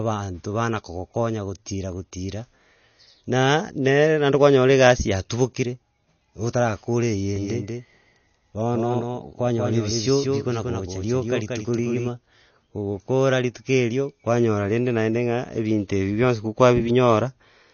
abanto bana kogokonya gotira gotira naaa nere nende kwanyora egasi yatwokire, otarakora eyende, bono, kwanyora ebisio bikona gocha rioka rituko rigima, kogokora, rituko erio, kwanyora rende naende ng'a ebinto ebi bionsi ko kwabibinyora,